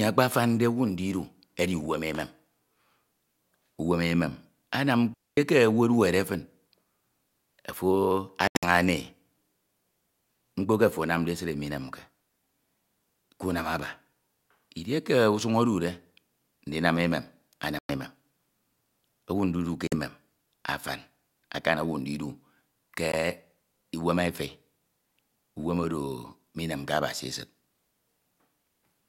akpafa de owu ndidu edi uwem emem uwem emem amam mkpo edike owu eduede tin ofo atrin onoe mkpo ofo anamde eside emo inemke edieke usuñ odude ndinam emem anam emem owu ndidu ke emem afan akan owu ndidu ke uwem eti uwem oro minenrke Abasi esid